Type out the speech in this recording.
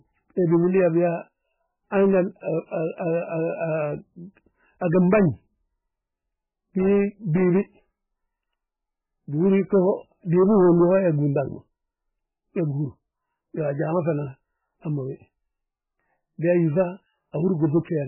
he bimindi yaa, biyaa a gimbañ, gii gdiibi, bihúri go ho diibi uhondi wo hee gu udaŋ ma. We bihúru, yo ajaa ma fana hamma wi; Biyaa yífa, ahúri guŧi gŧeele.